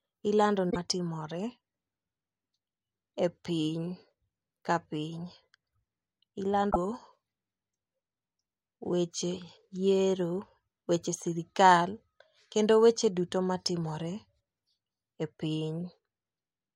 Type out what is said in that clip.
ilando matimore e piny ka piny. Ilandonegi weche yiero ,weche sirikal, kendo weche duto matimore e piny.